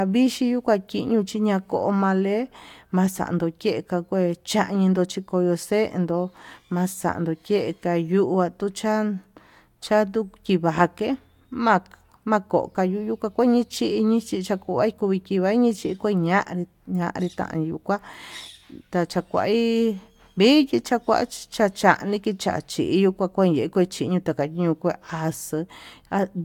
chavixhi no kuakiño chí ñako male, maxando ke'e chakue cha'a ñayindono chikono xendó maxando ke'e kayuu chan chanduki vaké mako mako kayuu makonichini chichakova akui tivañi chikue ñanri ñanri tayukua tachakuai vichi ndakuachi chachai ikicha chió kuakañeko kachini takañe kuá axuu